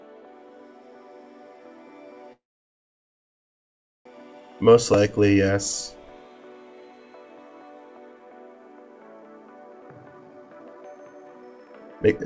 Most likely, yes. Make,